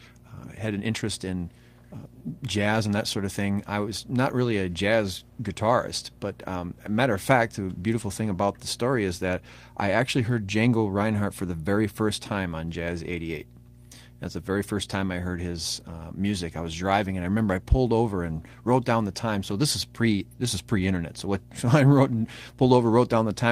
uh, had an interest in uh, jazz and that sort of thing. I was not really a jazz guitarist, but um, matter of fact, the beautiful thing about the story is that I actually heard Django Reinhardt for the very first time on Jazz '88. That's the very first time I heard his uh, music. I was driving, and I remember I pulled over and wrote down the time. So this is pre this is pre-internet. So what so I wrote and pulled over, wrote down the time.